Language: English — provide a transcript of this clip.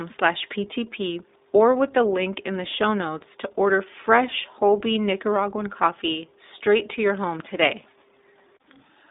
or with the link in the show notes to order fresh whole bean Nicaraguan coffee straight to your home today.